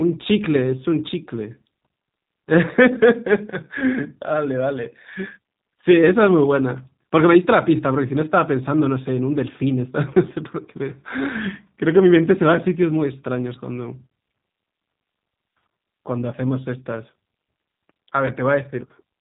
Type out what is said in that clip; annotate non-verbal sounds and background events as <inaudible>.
un chicle, es un chicle. <laughs> Vale, vale. Sí, esa es muy buena. Porque me diste la pista, porque si no estaba pensando, no sé, en un delfín, estaba- <laughs> no sé por qué, pero creo que mi mente se va a sitios muy extraños cuando, cuando hacemos estas. A ver, te voy a decir.